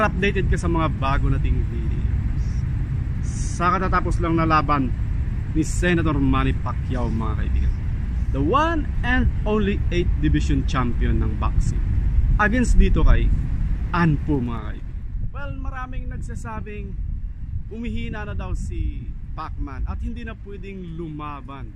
updated ka sa mga bago nating videos Sa katatapos lang na laban Ni Senator Manny Pacquiao mga kaibigan The one and only 8th division champion ng boxing Against dito kay Anpo mga kaibigan Well maraming nagsasabing umihina na daw si Pacman at hindi na pwedeng lumaban